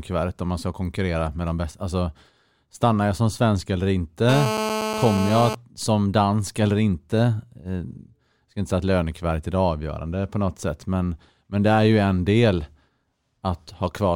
lönekuvertet om man ska konkurrera med de bästa. Alltså, stannar jag som svensk eller inte? Kommer jag som dansk eller inte? Eh, jag ska inte säga att lönekuvertet är det avgörande på något sätt, men, men det är ju en del att ha kvar